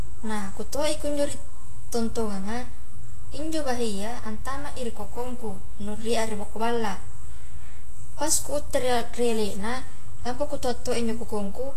nah kutoa i kunjo ri tontonganga injo bahia antama i ri kokongku, nu rie a ri boko balla, pas kutte ria ri elena nampa kutoa-toa injo kokosngku